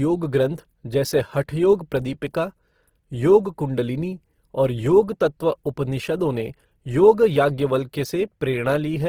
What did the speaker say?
योग ग्रंथ जैसे हठ योग प्रदीपिका, योग कुंडलिनी और योग तत्त्व उपनिषदों ने योग याज्ञवल्क्य से प्रेरणा ली है